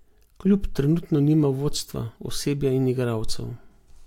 Klub trenutno nima vodstva, osebja in igralcev.